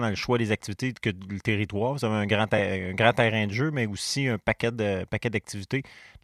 dans le choix des activités que du territoire. Vous avez un grand, grand terrain de jeu, mais aussi un paquet de paquet d'activités.